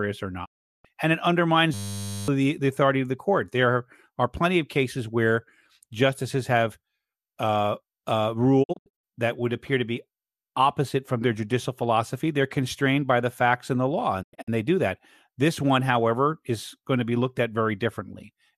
or not, and it undermines the, the authority of the court. There are, plenty of cases where justices have uh, uh, ruled that would appear to be opposite from their judicial philosophy. They're constrained by the facts and the law, and they, and they do that. This one, however, is going to be looked at very differently.